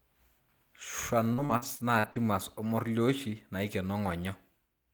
Schwannomas na tumors omorioshi naikeno ingonyo (nerve